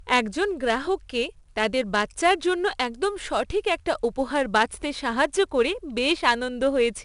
একজন গ্রাহককে তাদের বাচ্চার জন্য একদম সঠিক একটা উপহার বাছতে সাহায্য করে বেশ আনন্দ হয়েছিল।